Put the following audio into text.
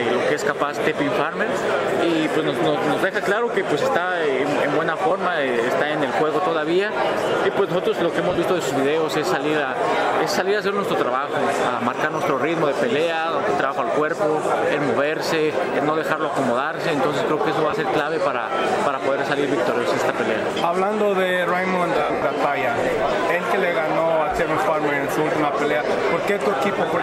lo que es capaz Tepin Farmer y pues nos, deja claro que pues está en, buena forma, eh, está en el juego todavía y pues nosotros lo que hemos visto de sus videos es salir a, es salir a hacer nuestro trabajo, a marcar nuestro ritmo de pelea, trabajo al cuerpo, el moverse, el no dejarlo acomodarse, entonces creo que eso va a ser clave para, para poder salir victorioso esta pelea. Hablando de Raymond Amurataya, el que le ganó a Tepi Farmer en su última pelea, ¿por qué tu equipo, por